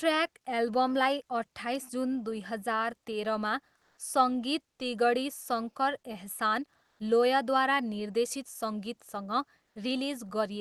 एल्बमलाई अट्ठाइस जुन दुई हजार तेह्रमा सङ्गीत तिगडी शङ्कर एहसान लोयद्वारा निर्देशित सङ्गीतसँग रिलिज